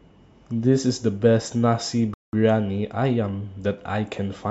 This IS The Best Nasi Briyani Ayam that I Can